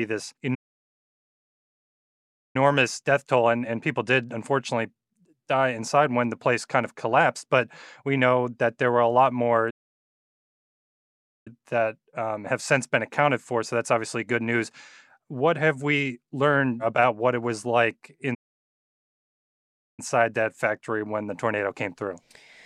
this enormous death toll, and, and people did unfortunately die inside when the place kind of collapsed. But we know that there were a lot more that um, have since been accounted for. So, that's obviously good news. What have we learned about what it was like inside that factory when the tornado came through?